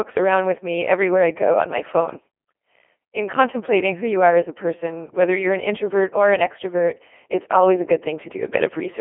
books around with me everywhere I go on my phone in contemplating who you are as a person, whether you're an introvert or an extrovert, it's always a good thing to do a bit of